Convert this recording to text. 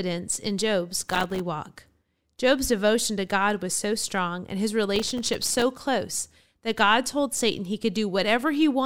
in Job's godly walk. Job's devotion to God was so strong and his relationship so close that God told Satan he could do whatever he